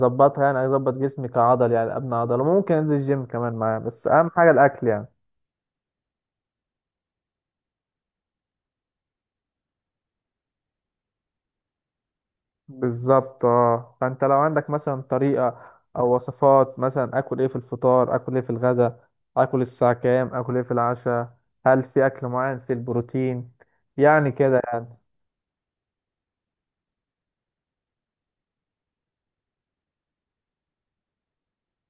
اظبطها يعني اظبط جسمي كعضل يعني ابني عضله ممكن انزل الجيم كمان معاه بس اهم حاجه الاكل يعني بالظبط اه فانت لو عندك مثلا طريقه او وصفات مثلا اكل ايه في الفطار اكل ايه في الغداء اكل الساعه كام اكل ايه في العشاء هل في اكل معين في البروتين يعني كده يعني